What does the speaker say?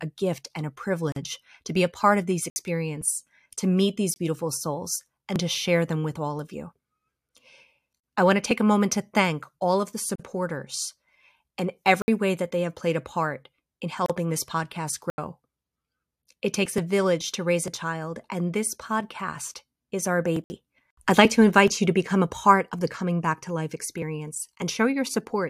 a gift, and a privilege to be a part of these experiences, to meet these beautiful souls, and to share them with all of you. I want to take a moment to thank all of the supporters and every way that they have played a part in helping this podcast grow. It takes a village to raise a child, and this podcast is our baby. I'd like to invite you to become a part of the Coming Back to Life experience and show your support